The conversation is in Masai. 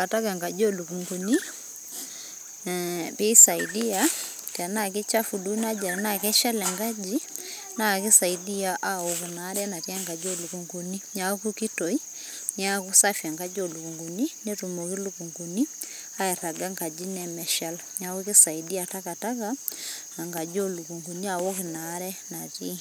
takataka enkaji oo lukunguni, pee eisaidia, tenaa kichafu duo inaaji enaa keshal enkaji, naa kisaidia aoku ina are natii enkaji ooluknguni. niaku kitoi, niaku safi enkaji ooluknguni, netumoki ilukunguni airaga enkaji nemeshal. neeku kisaidia takataka enkaji oolukunguni aok ina are natii.